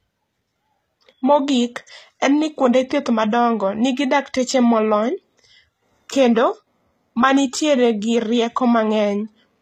Mogik en ni kuonde thieth madongo nigi dakteche molony kendo manitiere gi rieko mangeny